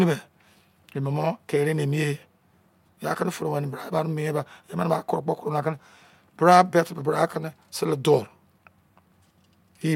me emomo kere emi ye ya keme fere wene ya kere ba emene ba mu mien ba emene ba koro koro mugha bra be te be bra ke e